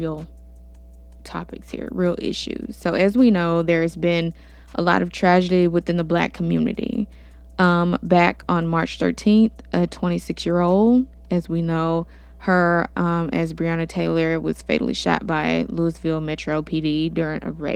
real topics here, real issues. So, as we know, there's been a lot of tragedy within the black community. Um, back on March 13th, a 26 year old, as we know, her um, as Breonna Taylor was fatally shot by Louisville Metro PD during a